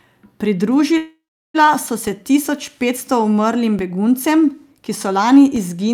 Pridružila so se tisoč petsto umrlim beguncem, ki so lani izginili v valovih